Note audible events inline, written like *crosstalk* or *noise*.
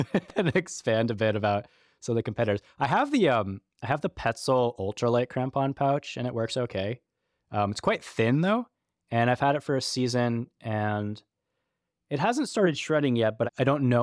*laughs* and expand a bit about some of the competitors. I have the um, I have the Petzl Ultralight crampon pouch, and it works okay. Um, it's quite thin though, and I've had it for a season, and it hasn't started shredding yet, but I don't know